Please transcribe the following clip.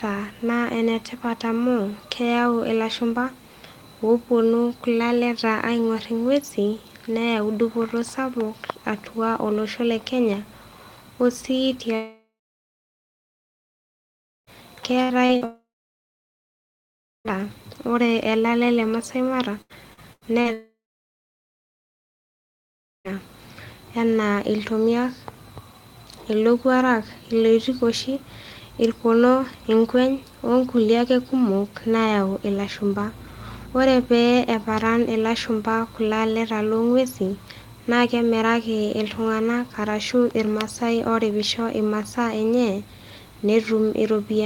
naa en tipat amu keyau ilashumpa oopunu ilaleta aingor ing'uesin neyau dupoto sapuk atua olosho, le kenya. osii tiatua keetae mara. ore olale le maasai mara. neeta anaa iltomiak, ilowuorak, ilotikoshi onkulie ake kumok. neyau ilashumpa, orenpeyie eparan ilashumpa kulo aleta loo ng'uesin naa kemiraki iltunganak arshu irmaasa ooripisho imasaa enye netum iropiyiani